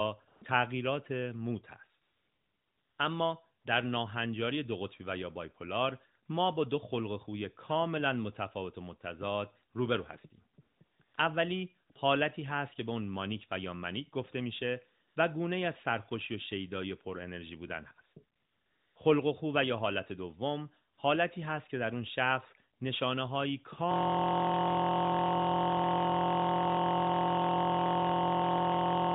تغییرات موت است. اما در ناهنجاری دو قطبی و یا بایپولار ما با دو خلق خوی کاملا متفاوت و متضاد روبرو هستیم. اولی حالتی هست که به اون مانیک و یا منیک گفته میشه و گونه از سرخوشی و شیدایی پر انرژی بودن هست. خلق و خو و یا حالت دوم حالتی هست که در اون شخص نشانه هایی کاملا